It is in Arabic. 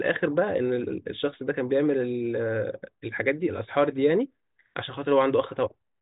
الاخر بقى ان ال- الشخص ده كان بيعمل ال- الحاجات دي الاسحار دي يعني عشان خاطر هو عنده اخ توأم